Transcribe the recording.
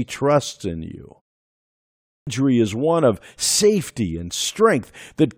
trusts in you. imagery is one of safety and strength that